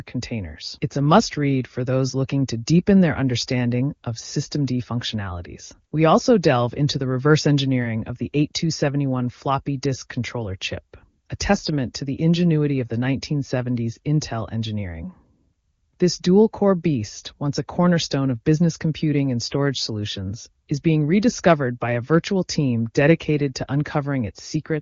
containers. It's a must-read for those looking to deepen their understanding of systemd functionalities. We also delve into the reverse engineering of the 8271 floppy disk controller chip a testament to the ingenuity of the 1970s Intel engineering. This dual core beast, once a cornerstone of business computing and storage solutions, is being rediscovered by a virtual team dedicated to uncovering its secrets